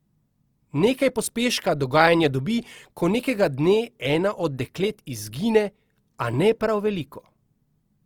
Nekaj pospeška dogajanje dobi, ko nekega dne ena od deklet izgine, a ne prav veliko.